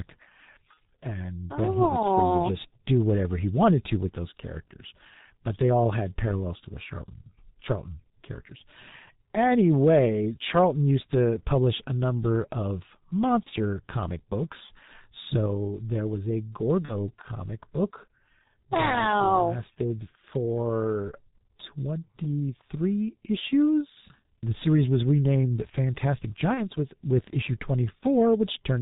And then oh. he was free to oh. just do whatever he wanted to with those characters. But they all had parallels to the Charlton, Charlton characters. Anyway, Charlton used to publish a number of monster comic books. So there was a Gorgo comic book wow. that lasted for 23 issues. The series was renamed Fantastic Giants with, with issue 24, which turned